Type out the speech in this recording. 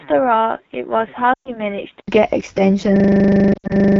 after all IT was how managed to get extensions